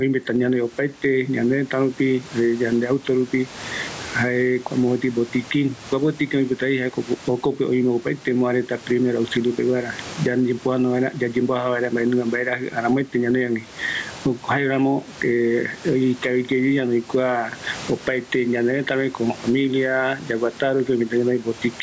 öimeta ñanoi ñame vaera oyoupe aramoete ñañepoano vaera, yajaregua ñavae opeopoano vareta pɨri, kua ikaviyeye ñanoï